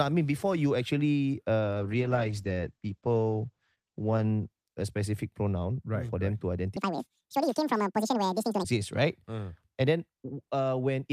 No, I mean before you actually uh, realize that people want a specific pronoun right, for them right. to identify with. Surely you came from a position where these things don't exist, right? Uh. And then uh, when